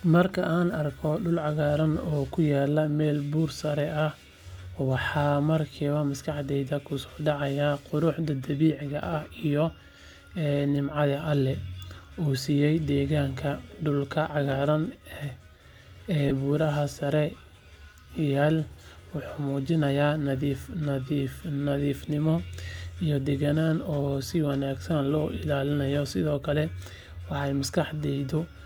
Marka aan arko dhul cagaaran oo ku yaalla meel buur sare ah waxa markiiba maskaxdayda ku soo dhacaya quruxda dabiiciga ah iyo nimcada Alle uu siiyay deegaankaas dhulka cagaarka ah ee buuraha sare yaal wuxuu muujinayaa nadiifnimo iyo deegaanka oo si wanaagsan loo ilaaliyo sidoo kale waxay maskaxdaydu